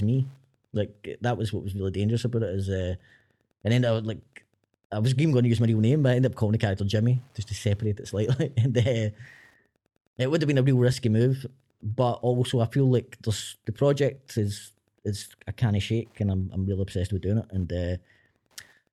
me. Like that was what was really dangerous about it is, uh, and then I would like I was even going to use my real name, but I ended up calling the character Jimmy just to separate it slightly. and uh, it would have been a real risky move, but also I feel like this, the project is is a can of shake, and I'm I'm really obsessed with doing it. And uh,